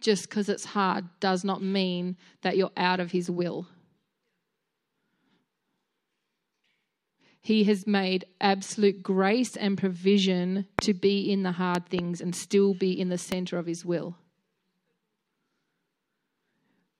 Just because it's hard does not mean that you're out of His will. He has made absolute grace and provision to be in the hard things and still be in the center of His will